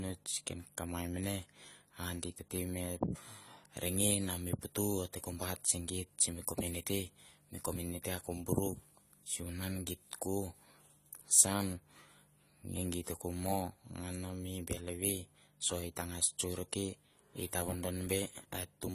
kapinots ken ka mai mane a dit tete me rengen a mi putu a te ko bat se geit simi kominiti, mi kominiti a ko buruk, sivunan git ko saun geit ko mi ngan mi bel hevi, so i tangas tsorke, i ta vondonme e tumbu,